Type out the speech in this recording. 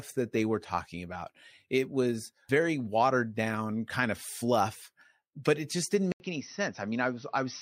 that they were talking about. It was very watered down kind of fluff but it just didn't make any sense. I mean, I was I was